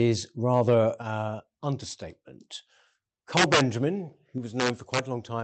is rather uh, understatement. Carl Benjamin, who was known for quite a long time